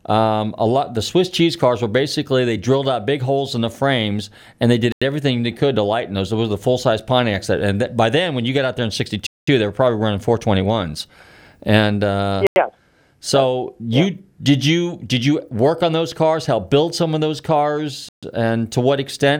um, a lot the Swiss cheese cars were basically they drilled out big holes in the frames and they did everything they could to lighten those. It was the full size Pontiacs, that, and th- by then when you got out there in '62, they were probably running 421s. And uh, yeah, so you yeah. did you did you work on those cars, help build some of those cars, and to what extent?